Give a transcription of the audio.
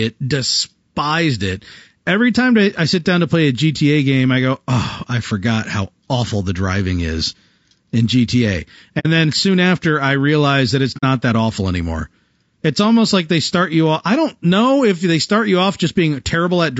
it, despised it. Every time I sit down to play a GTA game, I go, oh, I forgot how awful the driving is in GTA. And then soon after, I realized that it's not that awful anymore. It's almost like they start you off. I don't know if they start you off just being terrible at